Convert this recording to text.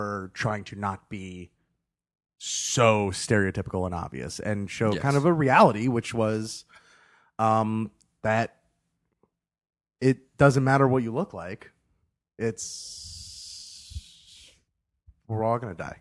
for trying to not be so stereotypical and obvious and show yes. kind of a reality, which was um, that it doesn't matter what you look like. It's we're all gonna die.